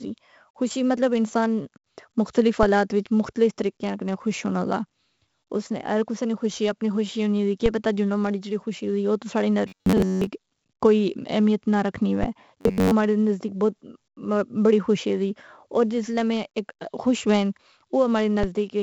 زی۔ خوشی مطلب انسان مختلف حالات وچ مختلف طریقیاں کنے خوش ہونا دا۔ اس نے ہر کسی نی خوشی اپنی خوشی ہونی دی کہ پتہ جنہوں ماڑے جڑی خوشی ہوئی، وہ تو ساڈی نزدیک کوئی اہمیت نہ رکھنیوے، لیکن او ماڑے نزدیک بہت بڑی خوشی دی۔ او جس لے میں ایک خوش وین، او ماڑے نزدیک